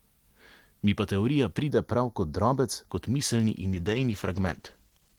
Mi pa teorija pride prav kot drobec, kot miselni in idejni fragment.